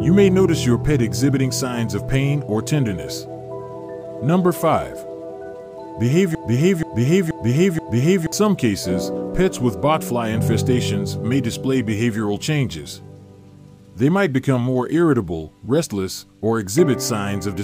You may notice your pet exhibiting signs of pain or tenderness. Number 5. Behavioral some cases, pets with botfly infestations may display behavioral changes. They might become more irritable, restless, or exhibit signs of